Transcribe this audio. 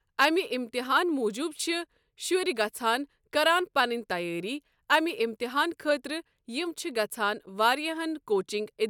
امہِ امتِحان موٗجوٗب چھ شرۍ گژھان کران پنٕنۍ تیٲری امہِ امتِحان خٲطرٕ یِم چھِ گژھان واریاہن کوچنگ